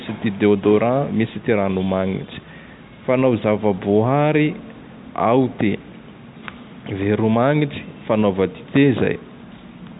ty déodorant, misy ty ranomagnitse. Fa naho zava-boahary: Ao ty Veromagnitse, fanaova dité zay.